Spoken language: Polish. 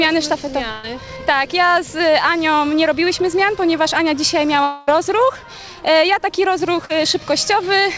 zmiany sztafetowe. Tak, ja z Anią nie robiłyśmy zmian, ponieważ Ania dzisiaj miała rozruch. E, ja taki rozruch e, szybkościowy,